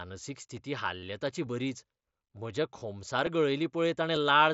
मानसीक स्थिती हाल्ल्या ताची बरीच, म्हज्या खोमसार गळयली पळय ताणें लाळ